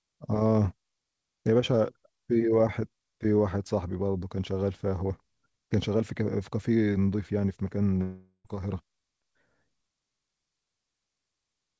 اه يا باشا في واحد في واحد صاحبي برضه كان شغال في قهوه كان شغال في كا- في كافيه نضيف يعني في مكان القاهره